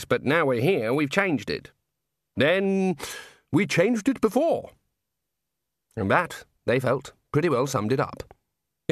but now we're here, we've changed it. Then we changed it before. And that, they felt, pretty well summed it up.